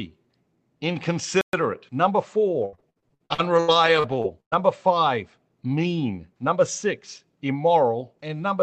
inconsiderate. Number four, unreliable. Number five, mean. Number six, immoral. And number